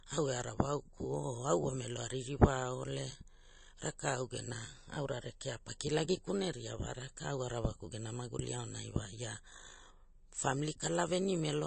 au e arawa aolea o au wa melo a ririwaole rakau gena aura rekea pa kilagi kuneria wa rakau au arawaku gena maguli aonai wa ia famili kalavenimelona